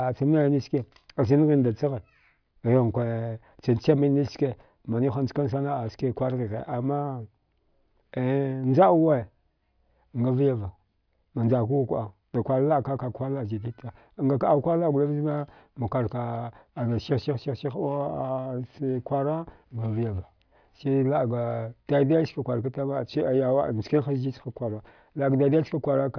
a chanai nachske acha nghin d-ndacha ghighankwee chachamin nachske manewha njkansana a ske kwarghighe amma eh njaəwa ngavyava majaɗka wua kuəa kwary laəka kaka kwarlaə zititta ngaka au kwarlaə goliva zna makwarkana sihsihsih au kwara ngavyava silaəga daida skakwarka tama yauwa njkinhaz jijhakkwara laəda daidai skakkwara